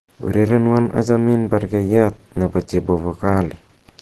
urerenwon achomin bergeiyat nepo chepovokali